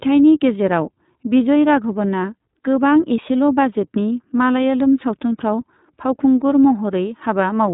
जिथायनि गेजेराव विजय राघवनआ गोबां एसेल' बाजेटनि मालायालम सावथुनफ्राव फावखुंगुर महरै हाबा मावो।